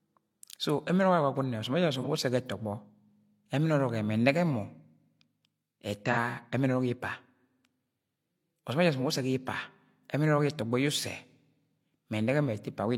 so ẹmẹn ọrọk Agwagune ọsọm wu usse ga ẹtọgbọ ẹmẹn ọrọk e mẹ ẹnẹgẹ mọ ẹta ẹmẹn ọrọk ipa, ọsọm ejara ọsọm wu usse ga ipa ẹmẹn ọrọk ẹtọgbọ yu ussẹ mẹ ẹnẹgẹ mọ ẹta wi ipa